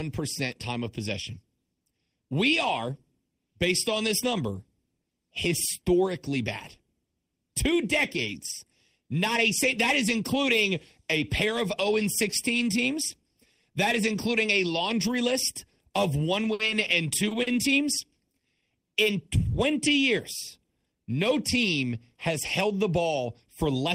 time of possession. We are, based on this number, historically bad. Two decades, not a that is including a pair of 0 16 teams that is including a laundry list of one win and two win teams. In 20 years, no team has held the ball for less